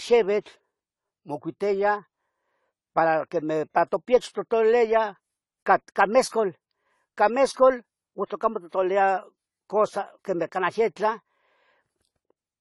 xivitl, mocuiteya para quemeh pa. topiechoh totoleya, ca, cat mescol, ca mescol o tlocamo. titloliayah cosa quemeh canah yetlah